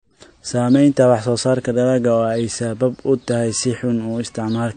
Saamaynta wax-soo-saarka dalagga oo ay sabab u tahay si xun u isticmaalka